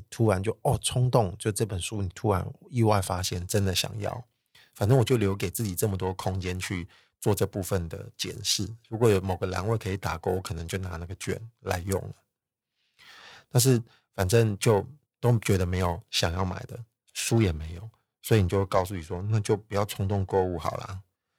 突然就哦冲动，就这本书你突然意外发现真的想要。反正我就留给自己这么多空间去做这部分的检视。如果有某个栏位可以打勾，我可能就拿那个券来用了。但是反正就都觉得没有想要买的书也没有。所以你就告诉你说，那就不要冲动购物好了。